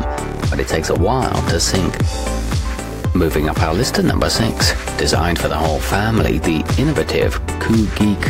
but it takes a while to sync. Moving up our list to number 6. Designed for the whole family, the innovative Koogeek